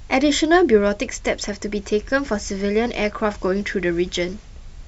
additional bureaucratic steps have to be taken for civilian aircraft going through the region